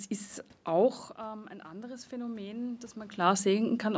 ist auch ähm, ein anderes Phänomen, das man klar sehen kann,